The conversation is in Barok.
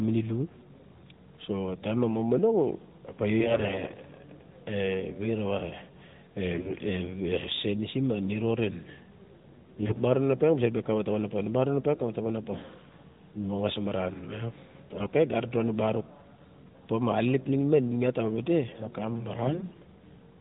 xa minilu. So taim e momonong io iat e vet ra wa. senisim a niro ren. Na bu ma ra wa unan opa ka wa ta wan opa mu a xas maran miang. Okay e gat a durana barok opa ma alelep ni xin ma nung iat ta ba wade lok ka mamaran,